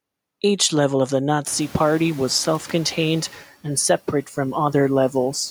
Each level of the Nazi Party was self-contained and separate from other levels.